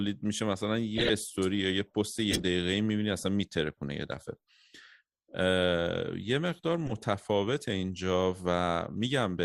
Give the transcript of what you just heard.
تولید میشه مثلا یه استوری یا یه پست یه دقیقه میبینی اصلا میترکونه یه دفعه یه مقدار متفاوت اینجا و میگم